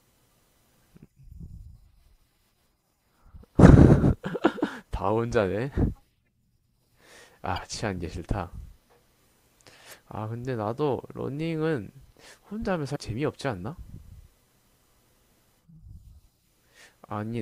다 혼자네. 아, 같이 하는 게 싫다. 아, 근데 나도 러닝은 혼자 하면 살짝 재미없지 않나? 아니,